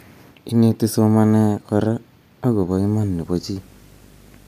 ineti somanee koree akubo iman nebo chi